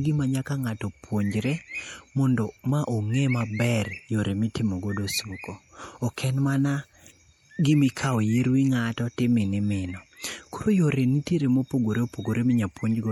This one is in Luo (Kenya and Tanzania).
gima nyaka ng'ato puonjre mondo ma ong'e maber yore mitimo godo suko. Ok en mana gima ikawo yie wi ng'ato to imino imino. Koro yore nitiere mopogore opogore ma inyalo puonj